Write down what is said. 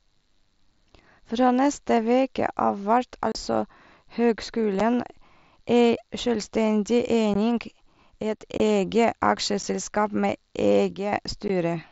Frå neste veke av vert altså høgskulen ei sjølvstendig eining , eit eige aksjeselskap med eige styre.